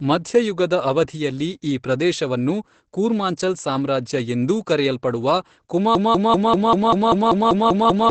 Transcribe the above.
ಮಧ್ಯಯುಗದ ಅವಧಿಯಲ್ಲಿ, ಈ ಪ್ರದೇಶವನ್ನು 'ಕೂರ್ಮಾಂಚಲ್ ಸಾಮ್ರಾಜ್ಯ' ಎಂದೂ ಕರೆಯಲ್ಪಡುವ ಕುಮಾವೋನ್ನ ಅಡಿಯಲ್ಲಿ